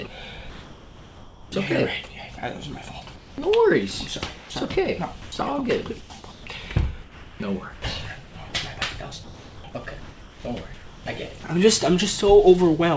it. It's okay. Yeah, right. yeah, that was my fault. No worries. I'm sorry. It's okay. No, it's all good. No worries. I'm just I'm just so overwhelmed